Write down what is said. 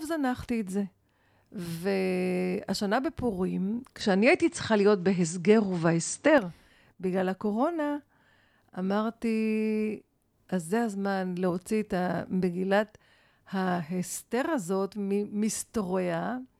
זנחתי את זה. והשנה בפורים, כשאני הייתי צריכה להיות בהסגר ובהסתר בגלל הקורונה, אמרתי, אז זה הזמן להוציא את מגילת ההסתר הזאת ממסתוריה